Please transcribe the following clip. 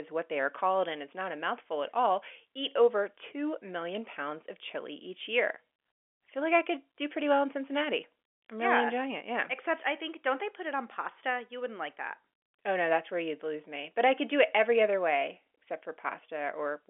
is what they are called, and it's not a mouthful at all, eat over 2 million pounds of chili each year. I feel like I could do pretty well in Cincinnati. I'm really yeah. enjoying it. Yeah. Except, I think, don't they put it on pasta? You wouldn't like that. Oh, no, that's where you'd lose me. But I could do it every other way except for pasta or